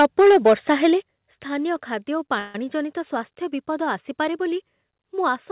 ପ୍ରବଳ ବର୍ଷା ହେଲେ, ସ୍ଥାନୀୟ ଖାଦ୍ୟ ଓ ପାଣି ଜନିତ ସ୍ୱାସ୍ଥ୍ୟ ବିପଦ ଆସିପାରେ ବୋଲି ମୁଁ